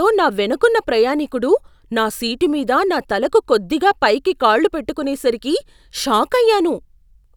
నా వెనకున్న ప్రయాణీకుడు నా సీటు మీద నా తలకు కొద్దిగా పైకి కాళ్లు పెట్టుకునేసరికి షాకయ్యాను!